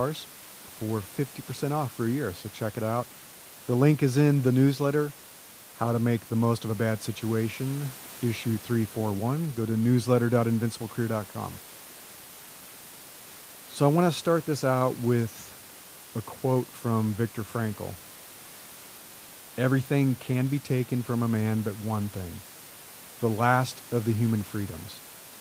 hours for 50% off for a year. So check it out. The link is in the newsletter, How to Make the Most of a Bad Situation, issue 341. Go to newsletter.invinciblecareer.com. So I want to start this out with a quote from Viktor Frankl. Everything can be taken from a man but one thing, the last of the human freedoms.